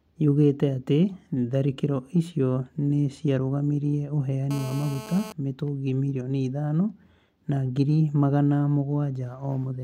yugĩte atĩ tharĩkĩro icio nĩ ciarũgamĩrie ũheani wa maguta mĩtungi milioni ithano na ngiri magana mũgwaja o mũthenya.